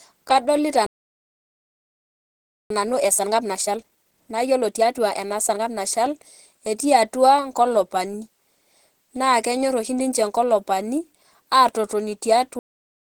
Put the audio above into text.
Kadolita nanu esarngab nashal naa iyiolo tiatua ena sarngab nashal etii atua inkulupani, naa kenyor oshi ninje inkulupani atotoni tiatua